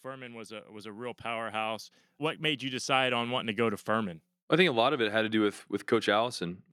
Furman was a was a real powerhouse. What made you decide on wanting to go to Furman? I think a lot of it had to do with with Coach Allison.